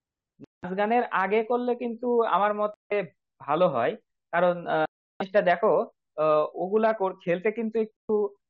গানের আগে করলে কিন্তু আমার মতে ভালো হয় কারণ আহ, জিনিসটা দেখো আহ, ওগুলা কর- খেলতে কিন্তু একটু